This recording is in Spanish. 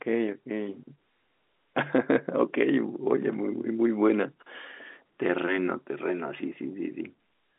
ok. Ok, oye, muy, muy, muy buena. Terreno, terreno, sí, sí, sí, sí.